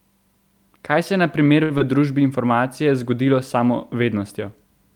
Kaj se je na primer v družbi informacije zgodilo s samo vednostjo?